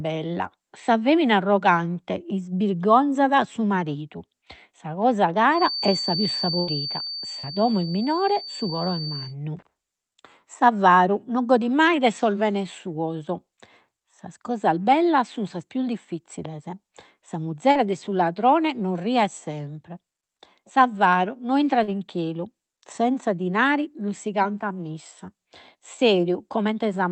bella, sa femina arrogante su maridu, sa cosa cara est sa pius saborida, sa domo est minore, su coro est mannu, s'avaru non godit mai de sos benes suos, sas cosas bellas sunt sas pius diffizziles, sa muzere de su ladrone non riet semper, s'avaru non intrat in chelu, senza dinari non si cantat missa. Seriu comente sa